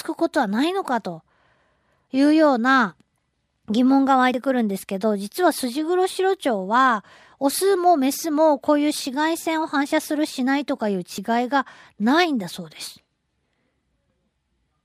くことはないのかというような疑問が湧いてくるんですけど、実はスジグロシロチョウは、オスもメスもこういう紫外線を反射するしないとかいう違いがないんだそうです。